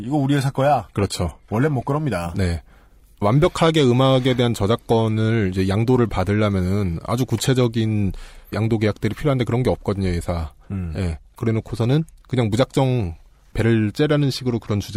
이거 우리 회사 거야? 그렇죠. 원래 못 그럽니다. 네. 완벽하게 음악에 대한 저작권을 이제 양도를 받으려면은 아주 구체적인 양도 계약들이 필요한데 그런 게 없거든요, 회사. 음. 예. 그래 놓고서는 그냥 무작정 배를 째라는 식으로 그런 주장을